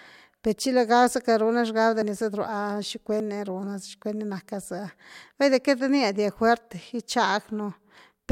‘aper chi nagazacka runa xgab de ni zatrua’a hicuen ni runazëchicuen ni nacka zë’a vaide queity za rniadia fuert gichagnu,